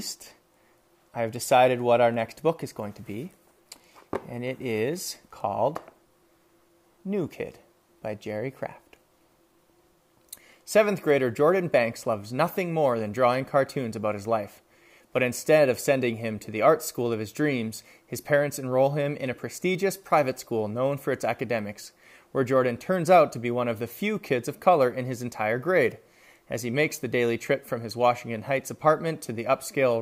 least, I've decided what our next book is going to be. And it is called New Kid by Jerry Craft. Seventh grader Jordan Banks loves nothing more than drawing cartoons about his life. But instead of sending him to the art school of his dreams, his parents enroll him in a prestigious private school known for its academics, where Jordan turns out to be one of the few kids of color in his entire grade. As he makes the daily trip from his Washington Heights apartment to the upscale